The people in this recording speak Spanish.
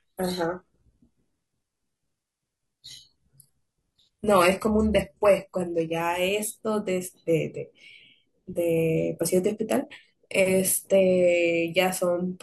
Ajá. No, es como un después, cuando ya esto de, de, de, de paciente de hospital, este, ya son